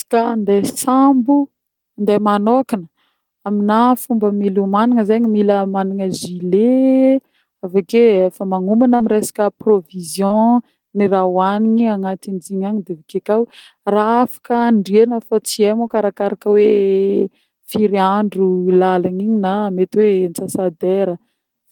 koà andeha sambo andeha manôkagna aminah fomba mila homagnina zegny mila managna gillet, avy ake efa manomagna amina resaka provision, ny raha hoanigny agnatin'izy agny, avy ake koa raha afaka andriagna fa tsy he moko hoe arakaraka hoe firy andro lalan'igny na mety hoe antsasa-dera